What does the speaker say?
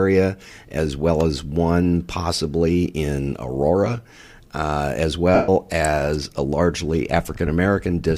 area, as well as one possibly in Aurora. Uh, as well as a largely African American